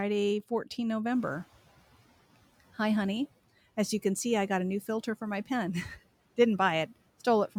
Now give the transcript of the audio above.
Friday, 14 November. Hi, honey. As you can see, I got a new filter for my pen. Didn't buy it, stole it from